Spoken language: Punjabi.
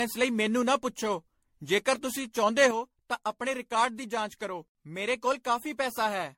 ਲਈ ਮੈਨੂੰ ਨਾ ਪੁੱਛੋ। ਜੇਕਰ ਤੁਸੀਂ ਚਾਹੁੰਦੇ ਹੋ ਤਾਂ ਆਪਣੇ ਰਿਕਾਰਡ ਦੀ ਜਾਂਚ ਕਰੋ। ਮੇਰੇ ਕੋਲ ਕਾਫ਼ੀ ਪੈਸਾ ਹੈ।